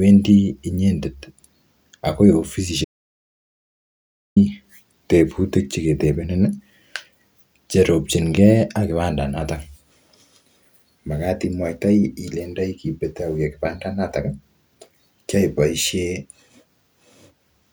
iwendi inyendet agoi ofisishek tebutik che ketebenin cheropchinkey ak kipandat natak. Magat imwaitoi ileindoi kibet auyio kipandat natak. Kiaboisie